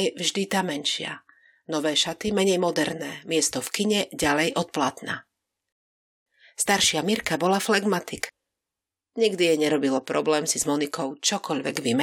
vždy tá menšia. Nové šaty menej moderné, miesto v kine ďalej od platna. Staršia Mirka bola flegmatik. Nikdy jej nerobilo problém si s Monikou čokoľvek